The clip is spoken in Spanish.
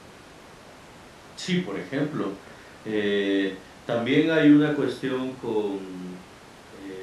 sí, por ejemplo, eh, también hay una cuestión con eh,